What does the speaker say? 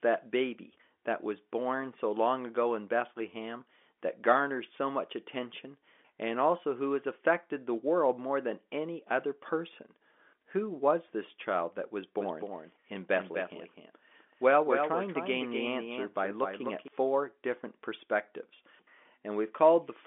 that baby that was born so long ago in Bethlehem that garners so much attention? And also, who has affected the world more than any other person? Who was this child that was born in Bethlehem? Well, we're trying to gain the answer by looking at four different perspectives. And we've called the